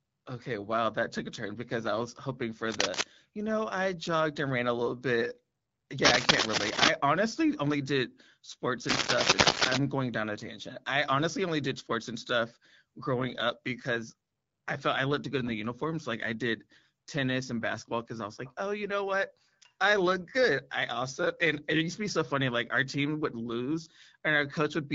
Okay, wow, that took a turn because I was hoping for the, you know, I jogged and ran a little bit yeah, I can't relate. I honestly only did sports and stuff, and I'm going down a tangent. I honestly only did sports and stuff growing up because I felt I looked good in the uniforms. Like I did tennis and basketball because I was like, oh, you know what? I look good. I also, and it used to be so funny. Like our team would lose, and our coach would be